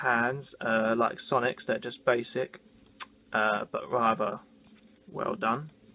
hands, uh, like Sonic's, they're just basic, uh, but rather well done.